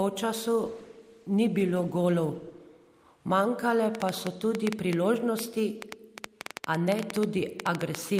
polčasu ni bilo golov, manjkale pa so tudi priložnosti, a ne tudi agresivnost.